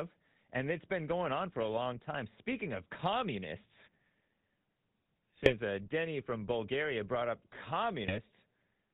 of, and it's been going on for a long time. Speaking of communists, since uh, Denny from Bulgaria brought up communists,